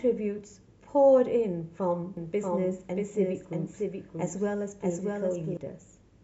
tributes poured in from business and civic groups as well as political leaders